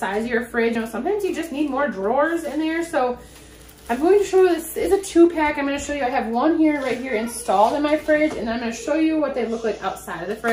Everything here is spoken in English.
size of your fridge, you know, sometimes you just need more drawers in there. So I'm going to show you, this is a two pack. I'm gonna show you, I have one here right here installed in my fridge and then I'm gonna show you what they look like outside of the